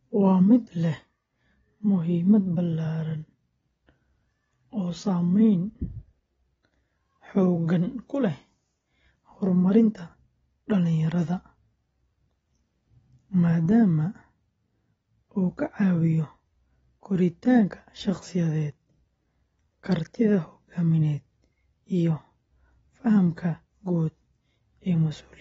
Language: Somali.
waa mid leh muhiimad ballaaran oo saameyn togan ku leh horumarinta dhalinyarada, maadaama uu ka caawiyo koritaanka shakhsiyadeed, kartida hoggaamineed, iyo fahamka guud ee